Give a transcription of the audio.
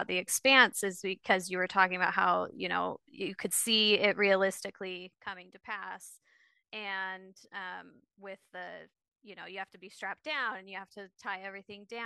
The Expanse, is because you were talking about how, you know, you could see it realistically coming to pass. And um, with the, you know, you have to be strapped down and you have to tie everything